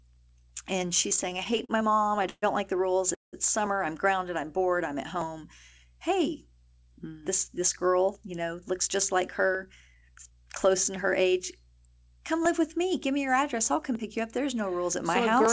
and she's saying, "I hate my mom. I don't like the rules. It's summer. I'm grounded. I'm bored. I'm at home." Hey, mm. this this girl, you know, looks just like her, close in her age come live with me. Give me your address. I'll come pick you up. There's no rules at my so house.